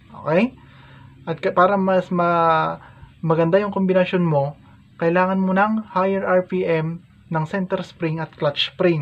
Okay? At para mas ma maganda yung kombinasyon mo, kailangan mo ng higher RPM ng center spring at clutch spring.